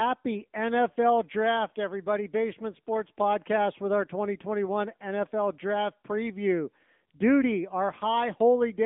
Happy NFL Draft, everybody. Basement Sports Podcast with our 2021 NFL Draft preview. Duty, our high holy